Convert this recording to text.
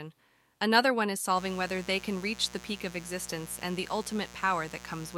Another one is solving whether they can reach the peak of existence and the ultimate power that comes